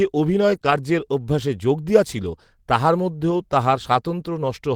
যে অভিনয়কার্যের অভ্যাসে যোগ দিয়াছিল তাহার মধ্যেও তাহার স্বাতন্ত্র্য নষ্ট